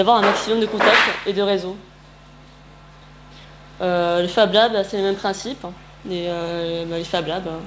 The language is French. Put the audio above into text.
d'avoir un maximum de contacts et de réseaux. Euh, le Fab Lab, c'est le même principe, hein, bah, les, Fab Labs hein,